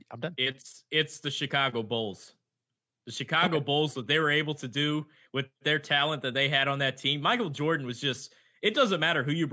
I'm done. It's it's the Chicago Bulls the Chicago okay. Bulls that they were able to do with their talent that they had on that team. Michael Jordan was just it doesn't matter who you